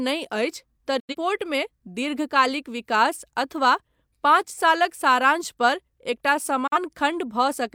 नहि अछि, तँ रिपोर्टमे 'दीर्घकालिक विकास' अथवा 'पांच सालक सारांश' पर एकटा समान खण्ड भऽ